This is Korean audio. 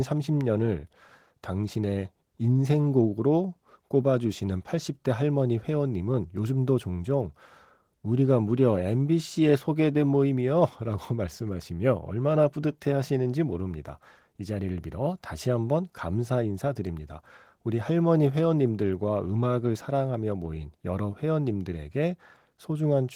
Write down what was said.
30년을 당신의 인생곡으로 꼽아주시는 80대 할머니 회원님은 요즘도 종종 우리가 무려 MBC에 소개된 모임이요. 라고 말씀하시며 얼마나 뿌듯해 하시는지 모릅니다. 이 자리를 빌어 다시 한번 감사 인사드립니다. 우리 할머니 회원님들과 음악을 사랑하며 모인 여러 회원님들에게 소중한